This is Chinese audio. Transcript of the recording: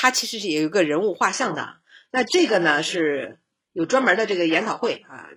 他其实是有一个人物画像的。那这个呢是有专门的这个研讨会啊